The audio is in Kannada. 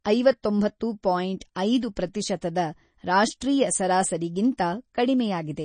ಐವತ್ತೊಂಬತ್ತು ಪಾಯಿಂಟ್ ಐದು ಪ್ರತಿಶತ ರಾಷ್ಟ್ರೀಯ ಸರಾಸರಿಗಿಂತ ಕಡಿಮೆಯಾಗಿದೆ: